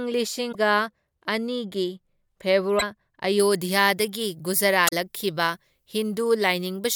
ꯂꯤꯁꯤꯡ ꯑꯅꯤꯒ ꯑꯅꯤꯒꯤ ꯐꯦꯕ꯭ꯔꯨꯋꯥꯔꯤꯗ ꯑꯌꯣꯙ꯭ꯌꯥꯗꯒꯤ ꯒꯨꯖꯔꯥꯠꯇ ꯍꯜꯂꯛꯈꯤꯕ ꯍꯤꯟꯗꯨ ꯂꯥꯏꯅꯤꯡꯕꯁꯤꯡꯅ